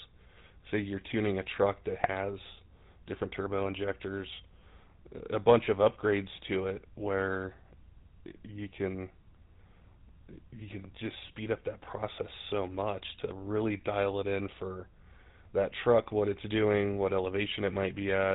say you're tuning a truck that has different turbo injectors, a bunch of upgrades to it where you can you can just speed up that process so much to really dial it in for that truck, what it's doing, what elevation it might be at,